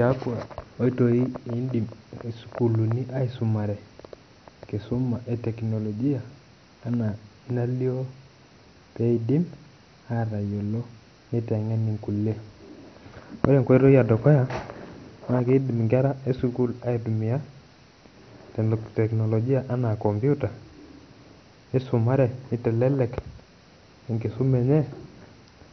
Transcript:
tiatua inkoitoi naaidim isukuulini aisumare enkisuma e technologia peindim aatayiolo neiteng'en inkulie ore enkoitoi edukuya naaikidm inkera esukuul aitumiya technologia ena computer neisumare neitelelek enkisuma enye